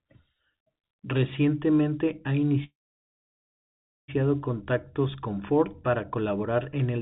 Recientemente ha iniciado contactos con Ford para colaborar en el